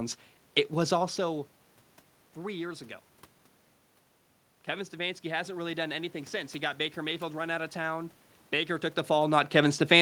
it was also three years ago. Kevin Stefanski hasn't really done anything since. He got Baker Mayfield run out of town. Baker took the fall, not Kevin